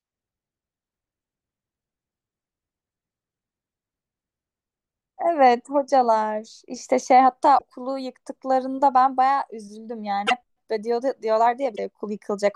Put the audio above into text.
Evet hocalar işte şey hatta okulu yıktıklarında ben bayağı üzüldüm yani hep de diyordu, diyorlardı ya bize okul yıkılacak